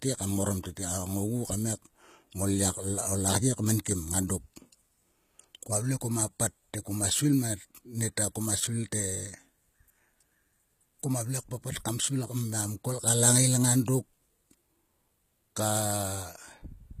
ogu la kye kmenkim nga dok. Koa vle koma pat te koma svil te. anieta koma svil te. Koma vle kpapat kam svil kam kol ka langail ngang dok. Ka